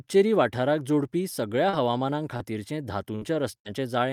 पुदुच्चेरी वाठाराक जोडपी सगळ्या हवामानां खातीरचें धातूंच्या रस्त्यांचें जाळें